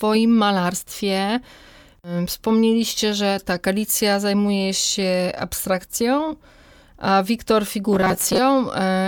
swoim malarstwie. Wspomnieliście, że tak, Alicja zajmuje się abstrakcją, a Wiktor figuracją. E,